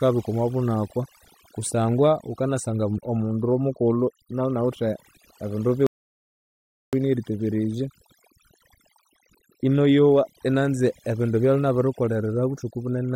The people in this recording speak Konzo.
bikababikwa omwabunakwa kusangwa ghukanasanga omundu mukulhu inabya inawithe ebindu biwe yino eyeriteberezya inanza, inayowa inanza ebindu ebyalhwe inabirikolerera buthuku bunene